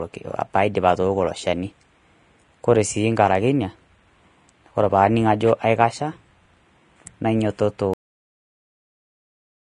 aidip atooko ilo shani. Kore sii nkarake inia, kore pee aning ajo aikasha, nainyototo